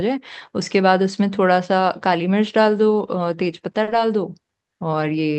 जाए उसके बाद उसमें थोड़ा सा काली मिर्च डाल दो अ, तेज पत्ता डाल दो और ये